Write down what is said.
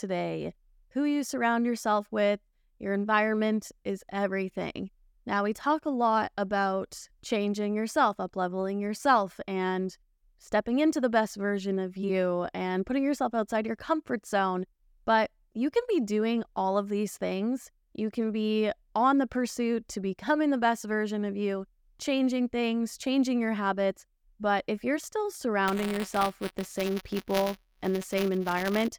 today. Who you surround yourself with, your environment is everything. Now, we talk a lot about changing yourself, up leveling yourself, and stepping into the best version of you and putting yourself outside your comfort zone. But you can be doing all of these things. You can be on the pursuit to becoming the best version of you changing things, changing your habits. But if you're still surrounding yourself with the same people and the same environment,